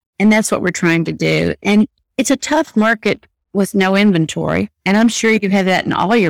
And that's what we're trying to do. And it's a tough market with no inventory. And I'm sure you have that in all your